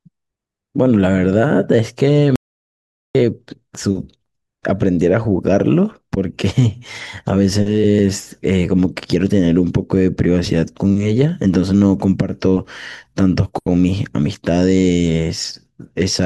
Bueno, la verdad es que me que su- aprendiera a jugarlo porque a veces eh, como que quiero tener un poco de privacidad con ella, entonces no comparto tantos con mis amistades, esa,